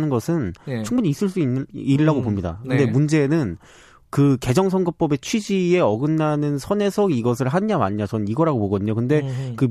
하는 것은 네. 충분히 있을 수 있는 일이라고 음, 봅니다. 네. 근데 네. 문제는 그 개정 선거법의 취지에 어긋나는 선에서 이것을 하냐 마냐 전 이거라고 보거든요. 근데 음. 음. 그